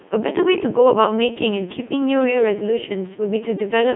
a better way to go about making and keeping New Year resolutions would be to develop